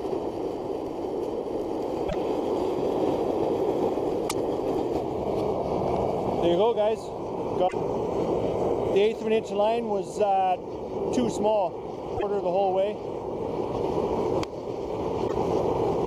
There you go guys, got working. The eighth of an inch line was uh, too small. quarter the whole way.